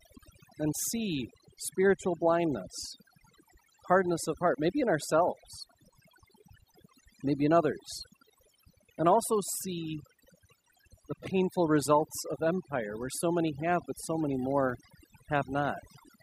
and see spiritual blindness, hardness of heart, maybe in ourselves, maybe in others, and also see the painful results of empire where so many have, but so many more have not.